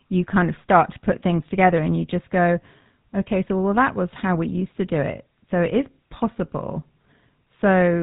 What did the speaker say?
you kind of start to put things together, and you just go, okay, so well that was how we used to do it, so it is possible. So